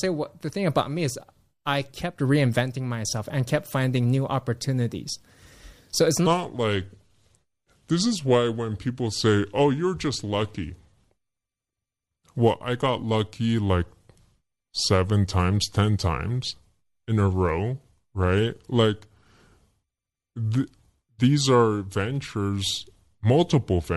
say what the thing about me is I kept reinventing myself and kept finding new opportunities. So it's not like this is why when people say, oh, you're just lucky. Well, I got lucky like seven times, 10 times in a row, right? Like, these are ventures, multiple